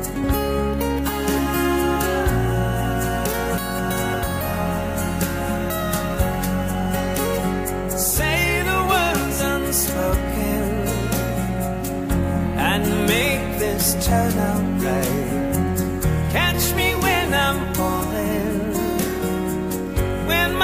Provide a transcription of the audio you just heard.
always turn out right. Catch me when I'm falling, when